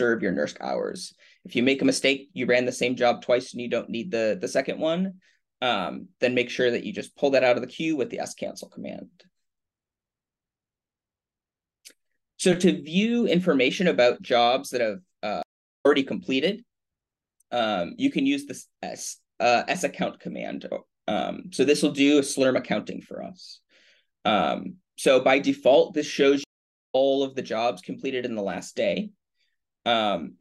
your NERSC hours. If you make a mistake, you ran the same job twice and you don't need the, the second one, um, then make sure that you just pull that out of the queue with the S cancel command. So to view information about jobs that have uh, already completed, um, you can use this S, uh, S account command um, so this will do a Slurm accounting for us. Um, so by default, this shows all of the jobs completed in the last day. Um,